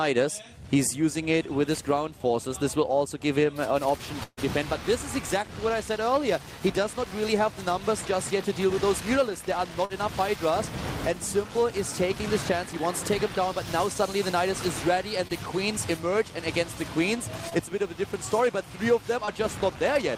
Nydus, he's using it with his ground forces. This will also give him an option to defend, but this is exactly what I said earlier. He does not really have the numbers just yet to deal with those Mutalisks. There are not enough Hydras, and Symbol is taking this chance. He wants to take him down, but now suddenly the Nydus is ready and the Queens emerge. And against the Queens, it's a bit of a different story, but three of them are just not there yet.